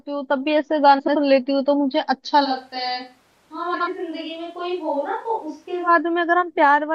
होती हूँ तब भी ऐसे गाने सुन लेती हूँ तो मुझे अच्छा लगता है हाँ हमारी जिंदगी में कोई हो ना तो उसके बाद में अगर हम प्यार